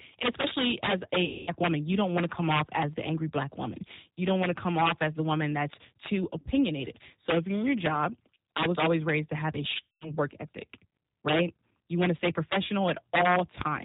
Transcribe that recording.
and especially as a black woman, you don't want to come off as the angry black woman. You don't want to come off as the woman that's too opinionated. So if you're in your job, I was always raised to have a strong work ethic, right? You want to stay professional at all times.